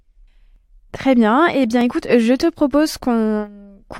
Très bien. Eh bien, écoute, je te propose qu'on